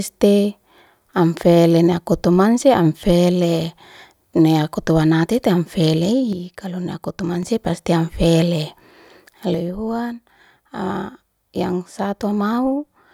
esiste amfele na kutumansi amfele, nakuwanatiti amfele aii kalo na kutumansi pasti amfele. Holoy huan yang sato mahu,